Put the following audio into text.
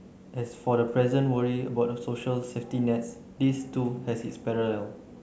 as for the present worry about the social safety nets this too has its parallel